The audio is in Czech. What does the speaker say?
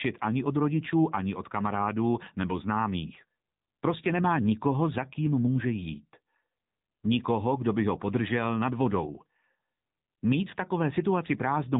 ani od rodičů, ani od kamarádů nebo známých. Prostě nemá nikoho, za kým může jít. Nikoho, kdo by ho podržel nad vodou. Mít v takové situaci prázdnou